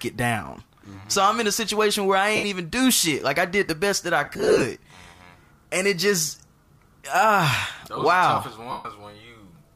it down. Mm-hmm. So I'm in a situation where I ain't even do shit. Like I did the best that I could. Mm-hmm. And it just ah Those wow. toughest ones when you